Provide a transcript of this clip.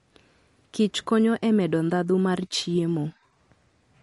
kichkonyo e medo ndhadhu mar chiemo.